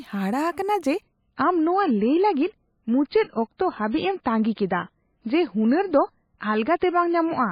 ᱦᱟᱦᱟᱲᱟ ᱟᱠᱟᱱᱟ ᱡᱮ ᱟᱢ ᱱᱚᱣᱟ ᱞᱟᱹᱭ ᱞᱟᱹᱜᱤᱫ ᱢᱩᱪᱟᱹᱫ ᱚᱠᱛᱚ ᱦᱟᱹᱵᱤᱡ ᱮᱢ ᱛᱟᱸᱜᱤ ᱠᱮᱫᱟ ᱡᱮ ᱦᱩᱱᱟᱹᱨ ᱫᱚ ᱟᱞᱟᱜᱟᱛᱮ ᱵᱟᱝ ᱧᱟᱢᱚᱜᱼᱟ